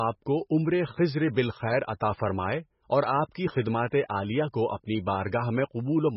آپ کو عمرِ خضر بِالْخیر عطا فرماٸے اور آپ کی خدماتِ عالیہ کو اپنی بارگاہ میں قبول و